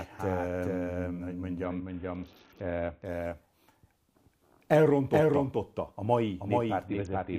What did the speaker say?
hát, eh, hogy mondjam, elrontotta a mai néppárti vezetés